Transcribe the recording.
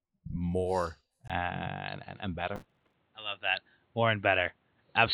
more and, and better. I love that more and better.